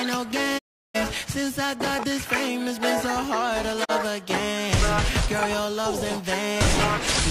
no games. Since I got this fame, it's been so hard to love again. Girl, your love's in vain.